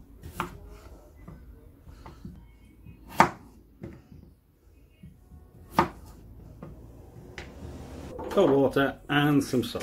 cold water and some